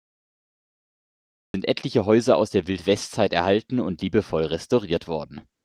sind etliche Häuser aus der Wildwest-Zeit erhalten und liebevoll restauriert worden.